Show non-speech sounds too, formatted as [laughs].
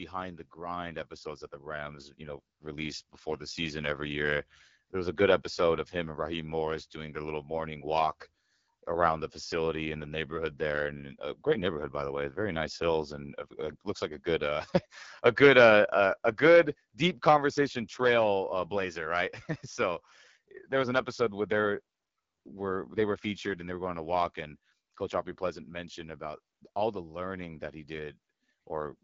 behind the grind episodes that the Rams, you know, release before the season every year, there was a good episode of him and Raheem Morris doing their little morning walk around the facility in the neighborhood there and a great neighborhood by the way very nice hills and uh, looks like a good uh, [laughs] a good uh, uh, a good deep conversation trail uh, blazer right [laughs] so there was an episode where there were they were featured and they were going to walk and Coach Aubrey Pleasant mentioned about all the learning that he did or